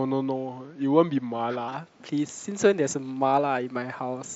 no no it won't be mala please since when there's a mala in my house